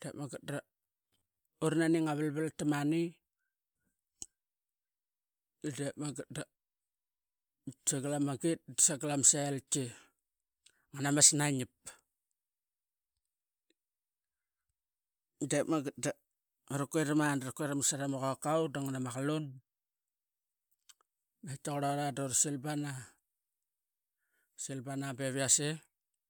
dop mangat dorananing ama varlvarl tamani. Dep mangat sangal ama mangit da sangam ama git sangal ama snaiap dep mangat da ura queram a queram sara ama qopkau da ngua ama qalun naqaiki qurora doral silbeba urasi bana be vi yas ee.